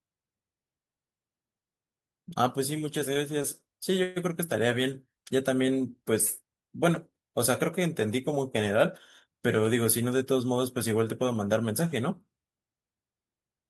Ah, pues sí, muchas gracias. Sí, yo creo que estaría bien. Ya también, pues, bueno, o sea, creo que entendí como en general, pero digo, si no, de todos modos, pues igual te puedo mandar mensaje, ¿no?